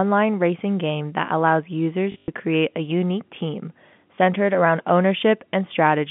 online racing game that allows users to create a unique team centered around ownership and strategy.